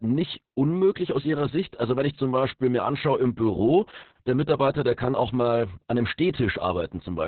nicht unmöglich aus Ihrer Sicht? Also wenn ich zum Beispiel mir anschaue im Büro, der Mitarbeiter, der kann auch mal an einem Stehtisch arbeiten zum